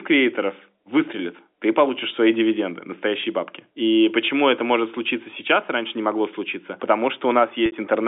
креаторов выстрелит ты получишь свои дивиденды, настоящие бабки. И почему это может случиться сейчас, раньше не могло случиться? Потому что у нас есть интернет